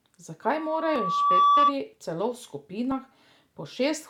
Zakaj morajo inšpektorji celo v skupinah po šest